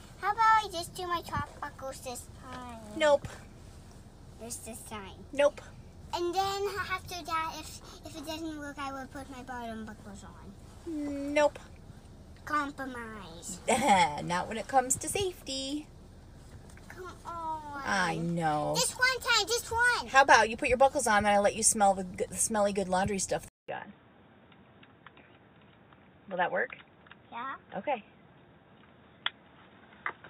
How about I just do my top buckles this time? Nope. This this time? Nope. And then I have to that if it doesn't look, I would put my bottom buckles on. Nope. Compromise. Not when it comes to safety. Come on. I know. Just one time, just one. How about you put your buckles on and I let you smell the, the smelly good laundry stuff that we got? Will that work? Yeah. Okay.